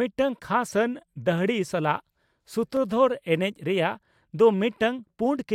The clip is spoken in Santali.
ᱢᱤᱫᱴᱟᱝ ᱠᱷᱟᱥ ᱟᱱ ᱫᱟᱹᱲᱦᱤ ᱥᱟᱞᱟᱜ ᱥᱩᱛᱨᱚᱫᱷᱚᱨ ᱮᱱᱮᱡ ᱨᱮᱭᱟᱜ ᱫᱚ ᱢᱤᱫᱴᱟᱝ ᱯᱩᱸᱰ